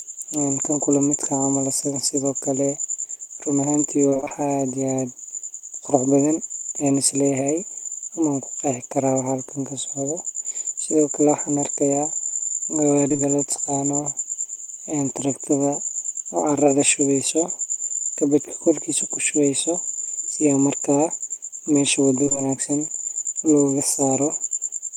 halkan camal sido kale wa wax qurux badan an isleeyahay anku qeexi kara waxa halkan kasocdo sido kale waxan arkaya gawarida mataqana Taraktada o carada shuubeyso kabad korikisa kushibeyso si ay marka mesha wada wanagsan logasaro si